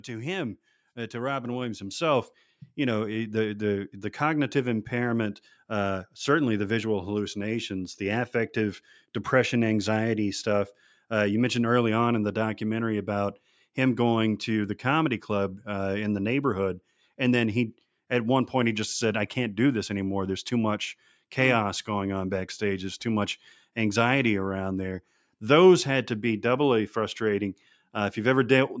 to him, uh, to Robin Williams himself, you know eh, the the the cognitive impairment uh, certainly the visual hallucinations the affective depression anxiety stuff uh, you mentioned early on in the documentary about him going to the comedy club uh, in the neighborhood and then he at one point he just said i can't do this anymore there's too much mm-hmm. chaos going on backstage there's too much anxiety around there those had to be doubly frustrating uh, if you've ever de-